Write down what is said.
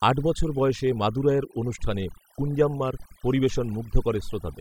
আট বছর বয়সে মাদুরাইয়ের অনুষ্ঠানে কূঞ্জাম্মার পরিবেশন মুগ্ধ করে শ্রোতাদের